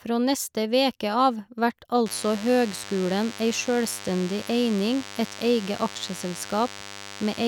Frå neste veke av vert altså høgskulen ei sjølvstendig eining , eit eige aksjeselskap med